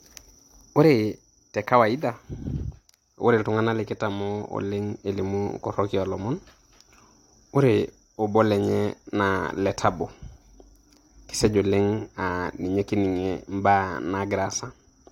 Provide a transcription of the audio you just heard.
Ore te kawaida ore iltung'ana likitamoo oleng' elimu inkoroki oolomon,.Ore obo lenye naa Letabo, keseja oleng' um ninye kining'ie imbaa naag'ira aasa.